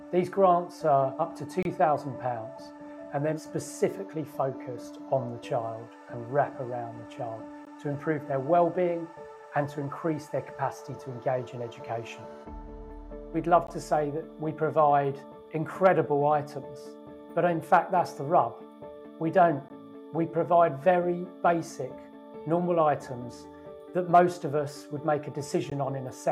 These grants are up to £2,000 and they're specifically focused on the child and wrap around the child to improve their well-being and to increase their capacity to engage in education. We'd love to say that we provide incredible items, but in fact that's the rub. We don't. We provide very basic, normal items that most of us would make a decision on in a